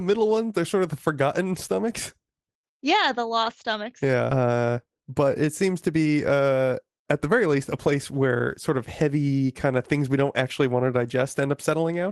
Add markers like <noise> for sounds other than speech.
middle ones. They're sort of the forgotten <laughs> stomachs. Yeah, the lost stomachs. Yeah, uh, but it seems to be uh, at the very least a place where sort of heavy kind of things we don't actually want to digest end up settling out.